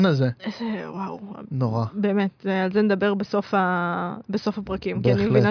הזה. איזה, וואו. נורא. באמת, על זה נדבר בסוף, ה... בסוף הפרקים, בהחלט. כי אני מבינה